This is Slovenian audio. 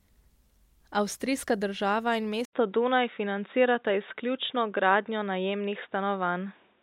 Avstrijska država in mesto Dunaj financirata izključno gradnjo najemnih stanovanj.